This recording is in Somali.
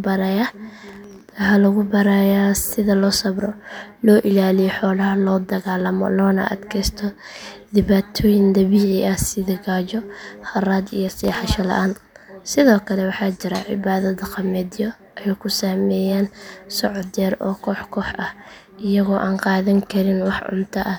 lagu barayaa sida loo sabro, loo ilaaliyo xoolaha, loo dagaallamo loona adkeysto dhibaatooyin dabiici ah sida gaajo, harraad iyo seexasho la’aan. Sidoo kale waxaa jira cibaado dhaqameedyo ay ku sameeyaan socod dheer oo koox koox ah iyagoo aan qaadan karin wax cunto ah